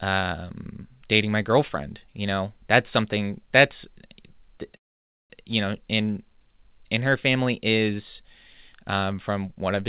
um, dating my girlfriend. You know, that's something that's you know in in her family is um, from what I've